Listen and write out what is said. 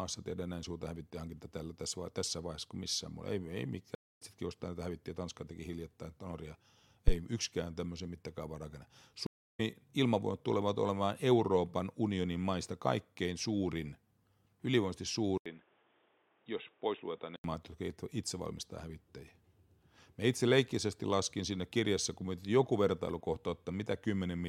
maassa tehdä näin suurta hävittäjähankinta tällä, tässä, tässä vaiheessa kuin missään muualla. Ei, ei mikään Sveitsitkin ostaa näitä hävittäjä, Tanska teki hiljattain, Norja – ei yksikään tämmöisen mittakaavan rakenne. Suomi ilmavuodet tulevat olemaan Euroopan unionin maista kaikkein suurin, ylivoimaisesti suurin, jos pois luetaan ne maat, jotka itse valmistaa hävittäjiä. Me itse leikkisesti laskin siinä kirjassa, kun joku vertailukohta ottaa, mitä 10